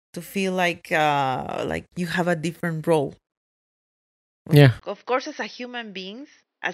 to feel like uh like you have a different role yeah of course as a human beings as